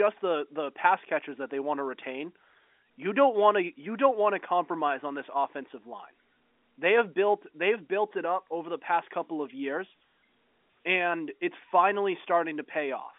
just the the pass catchers that they want to retain. You don't want to you don't want to compromise on this offensive line. They have built they have built it up over the past couple of years and it's finally starting to pay off.